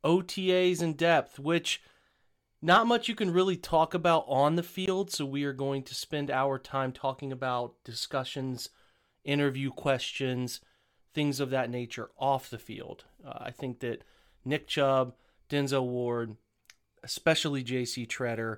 OTAs in depth, which not much you can really talk about on the field, so we are going to spend our time talking about discussions, interview questions, things of that nature off the field. Uh, I think that Nick Chubb, Denzel Ward, especially J.C. Tretter